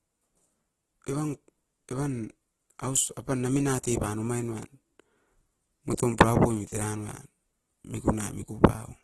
evan-evan aus apan ne minati pan omain nuan moton purapoimit era nu'a. Mikuna, mikupa